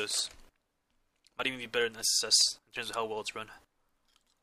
those. Might even be better than SSS in terms of how well it's run.